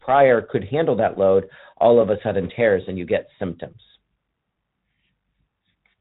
prior could handle that load all of a sudden tears and you get symptoms